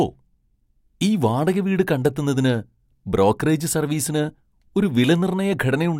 , ഈ വാടക വീട് കണ്ടെത്തുന്നതിന് ബ്രോക്കറേജ് സർവീസിന് ഒരു വിലനിർണ്ണയ ഘടനയുണ്ടെന്നത്